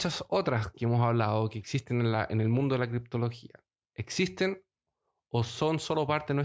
otras que hemos hablado que existen en, el mundo de la criptología, existen o son solo parte de